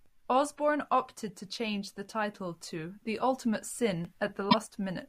Osbourne opted to change the title to "The Ultimate Sin" at the last minute.